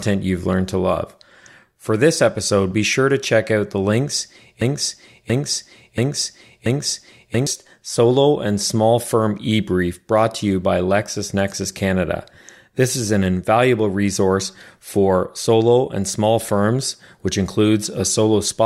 you've learned to love. For this episode, be sure to check out the links latest solo and small firm e brief brought to you by LexisNexis Canada. This is an invaluable resource for solo and small firms, which includes a solo